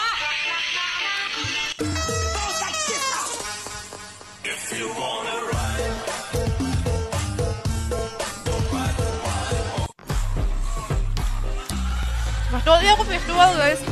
Mas dual ya aku face dual guys.